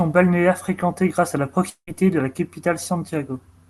balnéaire fréquentée grâce à la proximité de la capitale Santiago.